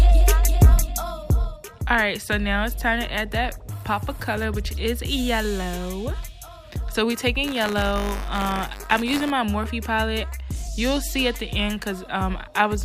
right, so now it's time to add that pop of color, which is yellow. So we're taking yellow. Uh, I'm using my Morphe palette. You'll see at the end because um, I was